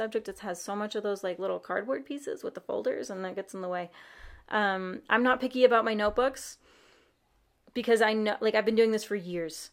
subject, it has so much of those like little cardboard pieces with the folders and that gets in the way. Um, I'm not picky about my notebooks because I know, like, I've been doing this for years.